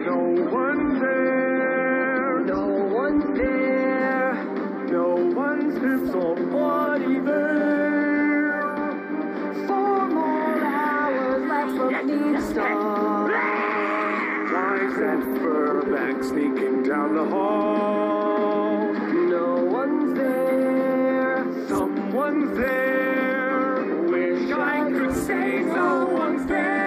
No one's there. No one's there. No one's hips or what there. Four more hours left me to start. Lies and fur back sneaking down the hall.